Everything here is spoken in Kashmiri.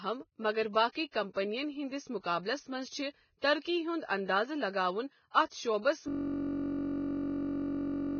اَہَم مگر باقی کمپنین ہنٛدِس مُقابلَس منٛز چھِ ترقی ہُنٛد اندازٕ لگاوُن اتھ شعبس